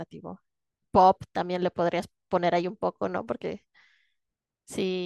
alternativo. Pop también le podrías poner ahí un poco, ¿no? Porque sí.